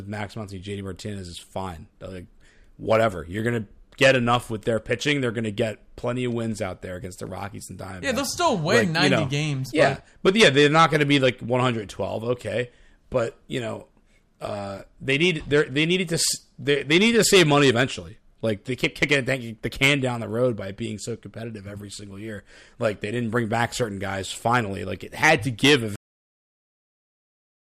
Max Muncy, JD Martinez is fine. Like, whatever. You're gonna get enough with their pitching. They're gonna get plenty of wins out there against the Rockies and Diamondbacks. Yeah, they'll still win like, 90 you know, games. Yeah, but yeah, they're not gonna be like 112. Okay, but you know uh, they need they needed to they, they needed to save money eventually. Like they kept kicking the can down the road by being so competitive every single year. Like they didn't bring back certain guys. Finally, like it had to give Dodgers